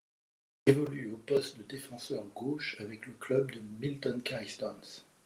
Il évolue au poste de défenseur gauche avec le club de Milton Keynes Dons.